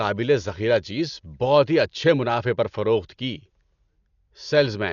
قابل ذخیرہ چیز بہت ہی اچھے منافع پر فروخت کی۔ (سیلز مین)